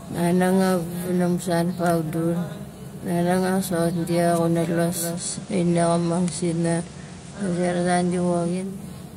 nan nanga wana musan faudul nan nanga saxot dia xuna los ainaxamang sina a zera zan di woxin